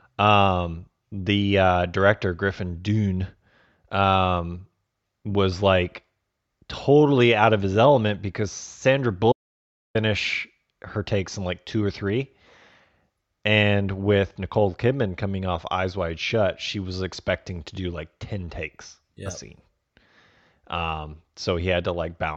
Um, the uh, director Griffin Dunne um, was like totally out of his element because Sandra Bullock finish her takes in like two or three. And with Nicole Kidman coming off Eyes Wide Shut, she was expecting to do like 10 takes yep. a scene. Um, so he had to like